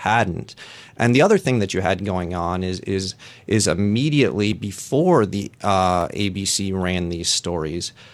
hadn't. And the other thing that you had going on is is is immediately before the uh, ABC ran these stories